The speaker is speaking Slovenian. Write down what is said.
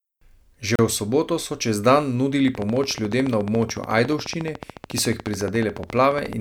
Že v soboto so čez dan nudili pomoč ljudem na območju Ajdovščine, ki so jih prizadele poplave